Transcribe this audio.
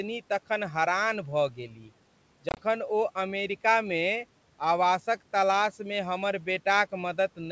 तखन हरान भऽ गेलीह जखन ओ अमेरिकामे आवासक तलासमे हमर बेटाक मदति